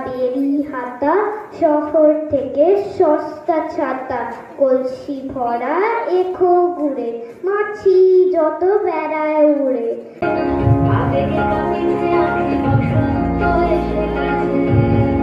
বেরি হাতা শহর থেকে সস্তা ছাতা কলসি ভরা এখো ঘুরে মাছি যত বেড়ায় উড়ে আগে